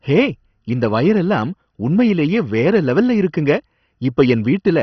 ஹே! இந்த வயரெல்லாம் உண்மையிலேயே வேற லெவல்ல இருக்குங்க, இப்ப என் வீட்டுல